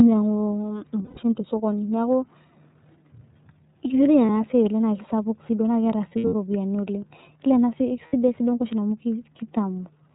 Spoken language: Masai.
ainyang'u inkwashen toosokoni neeku keisidai ena siai oleng' naa keisapuk sii duo naa keeta sii duo iropiyiani oleng' keisidaia duo sii inkwashen amu keitamu